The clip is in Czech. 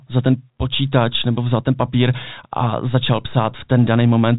za ten počítač nebo vzal ten papír a začal psát v ten daný moment,